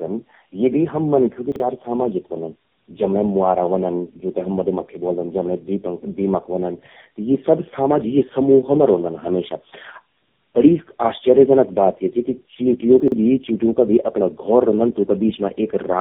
यि भी हम मनख्यूं कि चार सामाजिक ह्वोंदन। जमण्यें म्वारा ह्वंदन जूंते हम मधुमक्खी ब्वोलदन, जमण्यें दीमक ह्वंदन, त यि सब समूह मां रौंदन हमेशा। बड़ि आश्यर्यजनक बात चि कि चींट्यूं की भी, चींट्यूं का भी अपणां घौर रौंदन, तूंका बीच मां एक